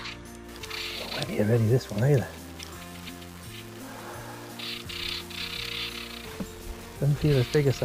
You're ready this one either. Eh, feel as big as the